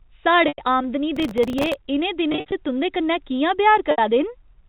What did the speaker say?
साढ़े आमदनी दे जरिये इ'नें दिनें च तुं'दे कन्नै कि'यां ब्यहार करा दे न?